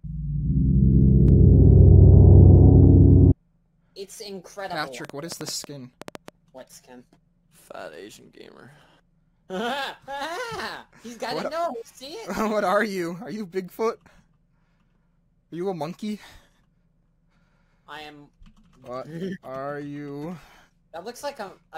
It's incredible. Patrick, what is this skin? What skin? Fat Asian gamer. He's got what it. see it. what are you? Are you Bigfoot? Are you a monkey? I am. What are you? That looks like a,